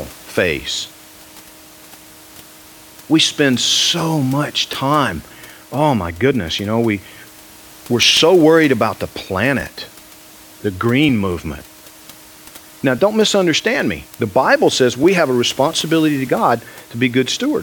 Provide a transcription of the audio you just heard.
phase. We spend so much time. Oh my goodness, you know, we, we're so worried about the planet, the green movement. Now, don't misunderstand me. The Bible says we have a responsibility to God to be good stewards